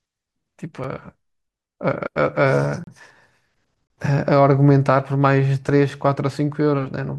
Tipo, a, a, a, a- a argumentar por mais 3, 4 ou 5 euros, né? Não